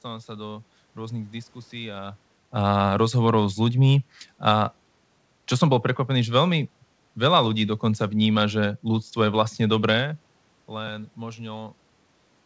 dostávam sa do rôznych diskusí a, a rozhovorov s ľuďmi a čo som bol prekvapený, že veľmi veľa ľudí dokonca vníma, že ľudstvo je vlastne dobré, len možno